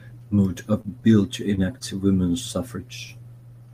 moved a Bill to enact women's suffrage.